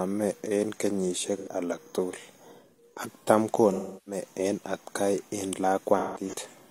en kenyisiek alak tugul, ak tamkoname en atkay en lakwantit.